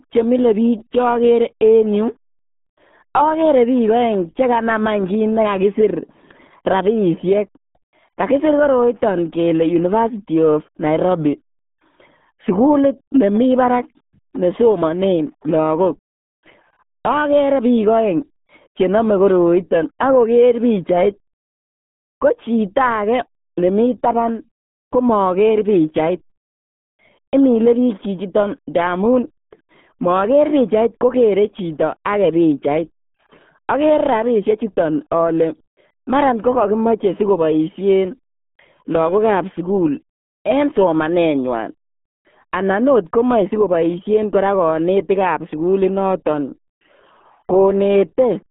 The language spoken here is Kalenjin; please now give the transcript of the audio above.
che milee biik che agere en Yuu ii agere biik aeng chekanaam aany kiit nekakisiir rapisheek kakisiir koroitaan kele[] University of Nairobi [] suguliit nemii baraak ne somaneen lagook agere biik aeng che name koroitaan ago keer pichait ko chitoo age nemii tabaan komager pichait imilee biik chichitoon ndamuun magere pichait kogere chitoo agei pichait agere rapisheek chutoon ale maraan ko ko kakimachei sigoboisheen lagook ab sugul en somanenywaan anan or komae sigoboisheen kora kanetiik ab suguliit notoon konetee